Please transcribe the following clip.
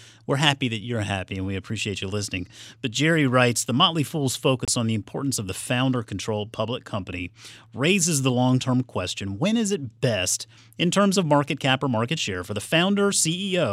we're happy that you're happy and we appreciate you listening. But Jerry writes The Motley Fool's focus on the importance of the founder controlled public company raises the long term question when is it best, in terms of market cap or market share, for the founder CEO